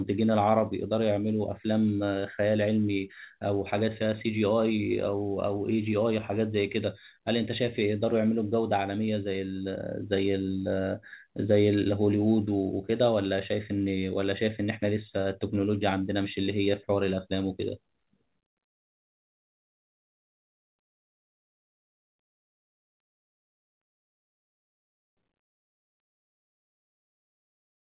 المنتجين العرب يقدروا يعملوا افلام آه، خيال علمي او حاجات فيها سي جي اي او او اي جي اي حاجات زي كده هل انت شايف يقدروا يعملوا بجوده عالميه زي ال زي ال زي ال- هوليوود وكده ولا شايف ان ولا شايف ان احنا لسه التكنولوجيا عندنا مش اللي هي في حوار الافلام وكده